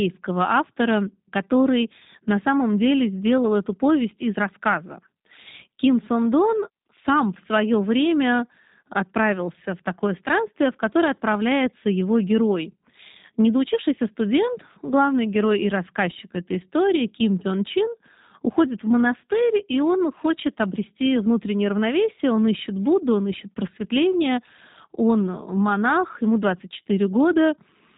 корейского автора, который на самом деле сделал эту повесть из рассказа. Ким Сон Дон сам в свое время отправился в такое странствие, в которое отправляется его герой. Недоучившийся студент, главный герой и рассказчик этой истории Ким Пён Чин, уходит в монастырь, и он хочет обрести внутреннее равновесие, он ищет Будду, он ищет просветление, он монах, ему 24 года.